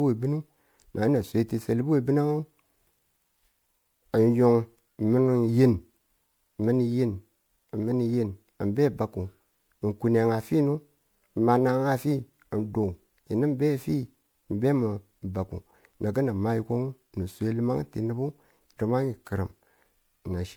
we bi̱nu nang na swetu selibu we bi̱ nung ng yun ng mi̱n ng yin ng mi̱n ng yin ng mi̱n ng yin ng be bakku ng kune a fino, mi̱ma nagang wefi ng do yinu ng be fi mi̱n ng be bakku na ga mam ma yikon ng na swe li̱mang ng ti nubu li̱mang